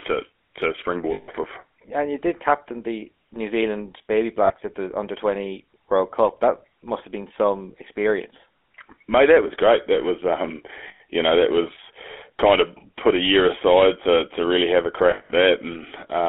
to to springboard off of. And you did captain the New Zealand Baby Blacks at the Under Twenty World Cup. That must have been some experience. Mate, that was great. That was um, you know that was kind of put a year aside to to really have a crack at that and